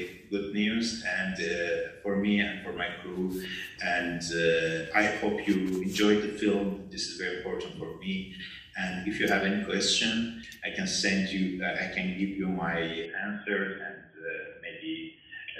good news and uh, for me and for my crew. And uh, I hope you enjoyed the film. This is very important for me. And if you have any question, I can send you, uh, I can give you my answers and uh, maybe,